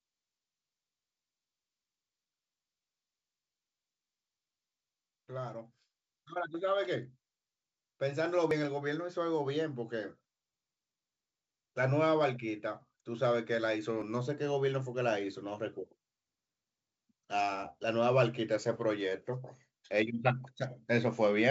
Claro. Ahora, ¿tú sabes qué? Pensándolo bien, el gobierno hizo algo bien, porque la nueva barquita, tú sabes que la hizo, no sé qué gobierno fue que la hizo, no recuerdo. Ah, la nueva barquita, ese proyecto, ellos, eso fue bien,